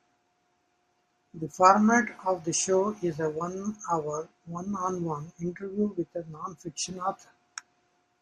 The format of the show is a one-hour, one-on-one interview with a non-fiction author.